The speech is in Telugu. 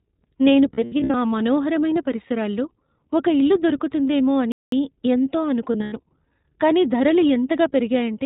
నేను పెరిగిన ఆ మనోహరమైన పరిసరాల్లో ఒక ఇల్లు దొరుకుతుందేమో అని ఎంతో అనుకున్నాను, కానీ ధరలు ఎంతగా పెరిగాయంటే